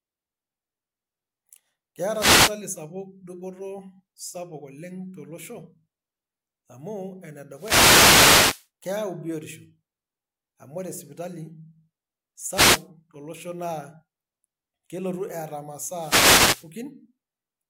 Keeta sipitali sapuk dupoto sapuk oleng' tolosho, amu enedukuya; keyau biotisho, amu ore sipitali sapuk tolosho naa, kelotu eeta masaa sapukin,